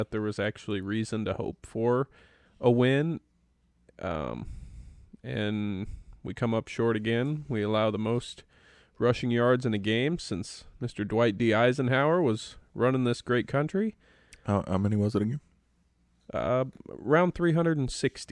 that there was actually reason to hope for a win. Um, and we come up short again. We allow the most rushing yards in a game since Mr. Dwight D. Eisenhower was running this great country. How, how many was it again? Uh, around 360.